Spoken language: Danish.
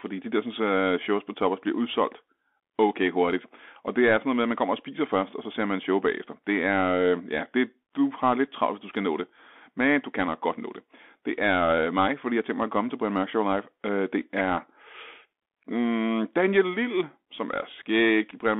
fordi de der sådan, shows på Toppers bliver udsolgt okay hurtigt. Og det er sådan noget med, at man kommer og spiser først, og så ser man en show bagefter. Det er, øh, ja, det, du har lidt travlt, hvis du skal nå det. Men du kan nok godt nå det. Det er øh, mig, fordi jeg tænker mig at komme til Brian Mørk Show Live. Øh, det er Mm, Daniel Lille, som er skæg i Brian